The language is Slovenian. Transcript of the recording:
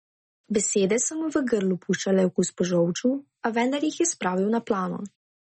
Besede so mu v grlu puščale okus po žolču, a vendar jih je spravil na plano.